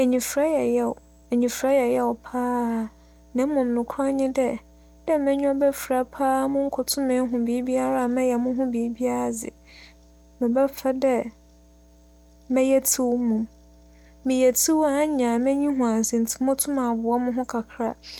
Enyifura yɛ yaw, enyifura yɛ yaw paa na mbom nokwar nye dɛ, dɛ m'enyiwa befira paa munnkotum ehu biribiara mebɛyɛ moho biribiara dze, mebɛpɛ dɛ mebɛyɛ tsiw mbom. Meyɛ tsiw a, annyɛ a m'enyi hu adze ntsi mobotum aboa moho kakra,